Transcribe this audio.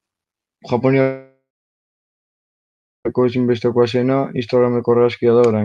Japoniarrentzat irauteko ezinbestekoa zena, instagrameko argazkia da orain.